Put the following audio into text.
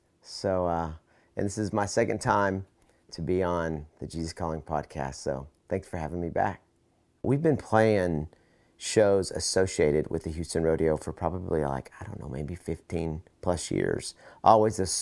So, uh, and this is my second time to be on the Jesus Calling podcast. So, thanks for having me back. We've been playing shows associated with the Houston Rodeo for probably like, I don't know, maybe 15 plus years. Always a